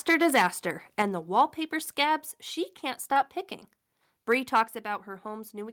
disaster and the wallpaper scabs she can't stop picking. Bre talks about her home's new